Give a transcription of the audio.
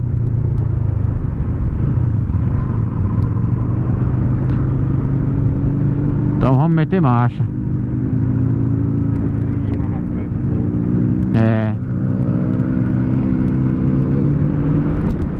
Então vamos meter marcha. É.